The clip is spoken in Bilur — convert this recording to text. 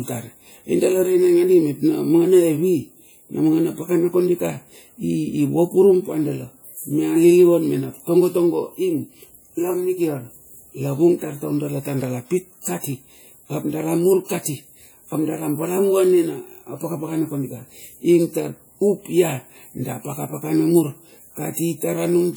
tar. Ai dalarei nangandi mep na mangana hevi na mangana pakana kondika ivapurum pa dala mia lilivan mena tongo tongo ing lang nikiar lavung tar taur dala taur dala pit kati ap dala mur kati. Ap dala balaguane na pakapakana kodika